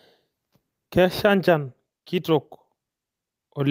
Keshaa njan kitok